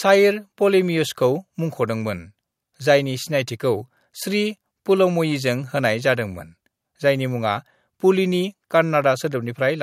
साइर पोलेमियोसखौ मुंख'दोंमोन, जायनि सिनायथिखौ श्री पुलुमयीजों होनाय जादोंमोन, जायनि मुङा पुलीनि कान्नाडा सोदोबनिफ्राय